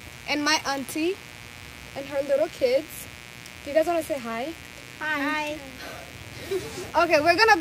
and my auntie and her little kids. Do you guys want to say hi? Hi. Hi. okay, we're going to